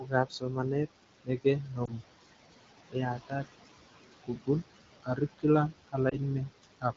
tugukab somanet nekenomu neyatat kubun Cirriculum Alignment Hub